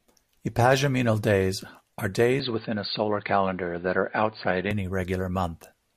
Epagomenal days are days within a solar calendar that are outside any regular month.